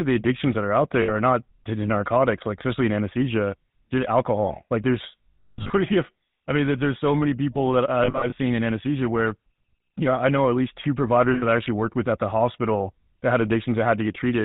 of the addictions that are out there are not to narcotics, like, especially in anesthesia, to alcohol. Like, there's, that's a pretty I mean, there's so many people that I've I've seen in anesthesia where, you know, I know at least two providers that I actually worked with at the hospital that had addictions that had to get treated,